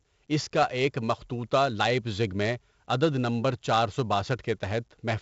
اِس کا ایک مخطوطہ لائپزگ میں عدد نمبر چار سو باسٹھ کے تحت